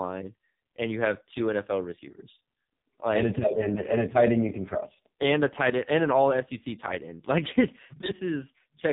line, and you have two NFL receivers. Like, and a tight end, and a tight end you can trust, and a tight end, and an all SEC tight end. Like this is checks